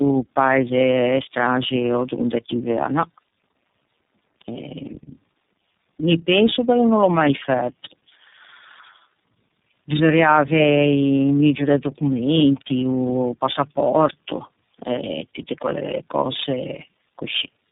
do paise estranxeo dove ti veu anâ eh mi penso perché no l'ò mai fæto besorrià aveighe un muggio de documenti, o passapòrto e tutte quelle cöse coscì